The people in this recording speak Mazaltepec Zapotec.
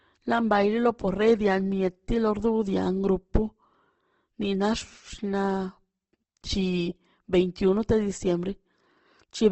ḻam bailo porre dia mieti lor duu dia grupu inax naꞌ chi veintiuno de diciembre chi